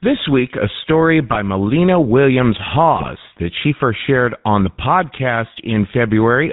This week, a story by Mollena Williams Hawes that she first shared on the podcast in February